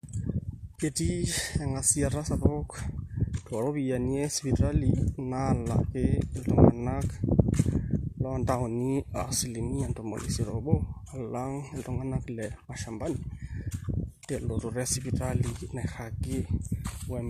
etii eng'asiata sapuk tooropiyiani esipitali naalaki iltung'anak loontaoni aa asilimia ntomoni isiet oobo alang iltung'anak le mashambani telototo esipitali nairagi wenemeiragi